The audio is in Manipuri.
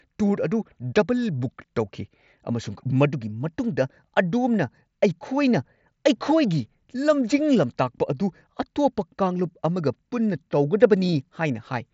ꯇꯨꯔ ꯑꯗꯨ ꯗꯕꯜ-ꯕꯨꯛ ꯇꯧꯈꯤ ꯑꯃꯁꯨꯡ ꯃꯗꯨꯒꯤ ꯃꯇꯨꯡꯗ ꯑꯗꯣꯝꯅ ꯑꯩꯈꯣꯏꯅ ꯑꯩꯈꯣꯏꯒꯤ ꯂꯝꯖꯤꯡ-ꯂꯝꯇꯥꯛꯄ ꯑꯗꯨ ꯑꯇꯣꯞꯄ ꯀꯥꯡꯂꯨꯞ ꯑꯃꯒ ꯄꯨꯟꯅ ꯇꯧꯒꯗꯕꯅꯤ ꯍꯥꯏꯅ ꯍꯥꯏ꯫